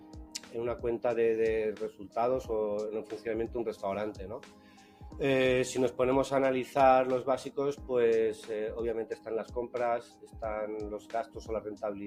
una cuenta de, resultados o en el funcionamiento de un restaurante, ¿no? Eh, si nos ponemos a analizar los básicos, pues eh, obviamente están las compras, están los gastos o la rentabilidad